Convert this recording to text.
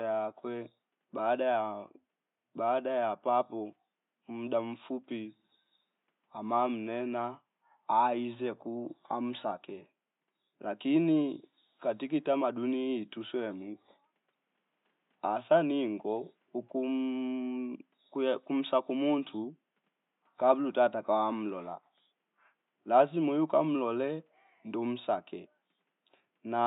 yakwe baada ya- baada yapapo mdaa mfupui ama mnena aize kuu amsake lakini katika tamaduni itu soyemwi asa ningo ukum kuye kumsakumuntu kabla utata kawa mlola lazima muyu kamlole ndu msake